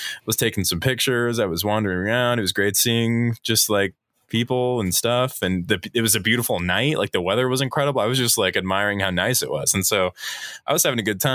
was taking some pictures. I was wandering around. It was great seeing just like people and stuff and the, it was a beautiful night like the weather was incredible i was just like admiring how nice it was and so i was having a good